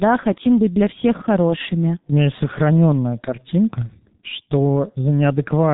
хотим быть для всех хорошими. У меня есть сохраненная картинка, что за неадекватные